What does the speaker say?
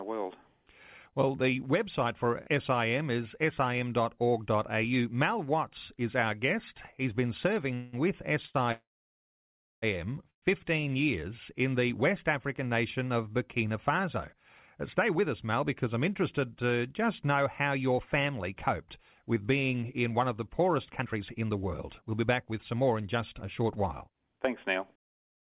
world. Well, the website for SIM is sim.org.au. Mal Watts is our guest. He's been serving with SIM 15 years in the West African nation of Burkina Faso. Uh, stay with us, Mal, because I'm interested to just know how your family coped with being in one of the poorest countries in the world. We'll be back with some more in just a short while. Thanks, Neil.